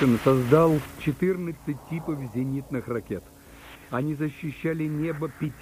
создал 14 типов зенитных ракет. Они защищали небо